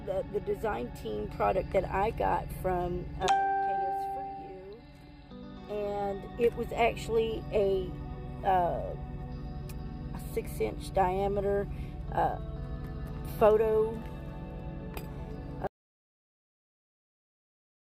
the, the design team product that I got from uh, KS for You, and it was actually a, uh, a six inch diameter uh, photo little.